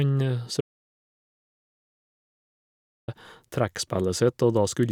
han seg trekkspellet sitt, og da skulle